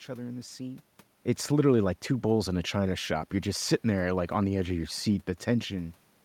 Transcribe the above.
each other in this scene. It's literally like two bulls in a china shop. You're just sitting there, like on the edge of your seat. The tension